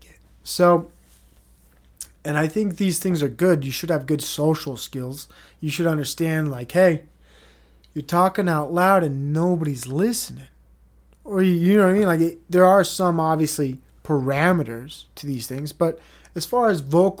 it. So and I think these things are good. You should have good social skills. You should understand like, hey, you're talking out loud and nobody's listening. Or you, you know what I mean? Like it, there are some obviously parameters to these things, but as far as